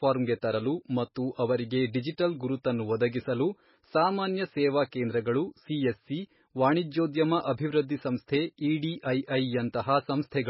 ಪ್ಲಾಟ್ಫಾರ್ಮ್ಗೆ ತರಲು ಮತ್ತು ಅವರಿಗೆ ಡಿಜಿಟಲ್ ಗುರುತನ್ನು ಒದಗಿಸಲು ಸಾಮಾನ್ಯ ಸೇವಾ ಕೇಂದ್ರಗಳು ಸಿಎಸ್ಸಿ, ವಾಣಿಜ್ಯೋದ್ಯಮ ಅಭಿವೃದ್ಧಿ ಸಂಸ್ಥೆ ಇಡಿಐಐ ಯಂತಹ ಸಂಸ್ಥೆಗಳು